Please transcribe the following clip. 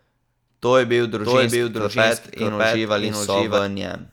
To je bil družinski klepet, in uživali so v njem.